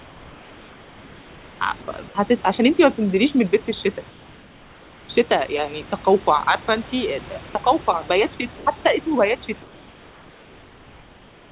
ع- هتت... عشان انت ما بتنزليش من البيت في الشتاء شتاء يعني تقوقع عارفه انت تقوقع بيات شتوي حتى اسمه بيات شتوي